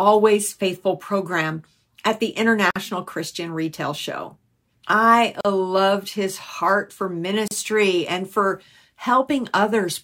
Always Faithful program at the International Christian Retail Show. I loved his heart for ministry and for helping others